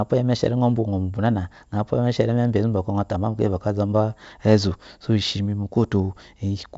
pya iyi emeshi øɔ umba ayɔ mubu nana øa pya emeshiri eme umbe zu umba øataba mu keyi umba ka zɔba ezu, ishimi mukwoto ishi kwo